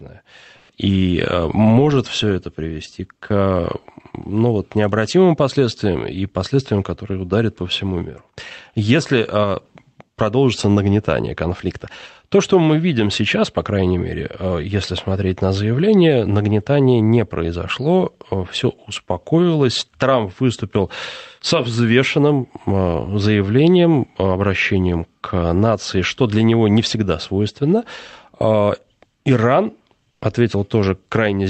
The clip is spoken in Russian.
И а, может все это привести к ну, вот, необратимым последствиям и последствиям, которые ударят по всему миру. Если продолжится нагнетание конфликта. То, что мы видим сейчас, по крайней мере, э, если смотреть на заявление, нагнетание не произошло, э, все успокоилось. Трамп выступил со взвешенным э, заявлением, обращением к нации, что для него не всегда свойственно. Иран ответил тоже крайне